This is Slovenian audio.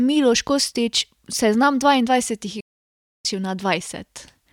Miloš Kostić seznam dvaindvajsetih skrčil na dvajset.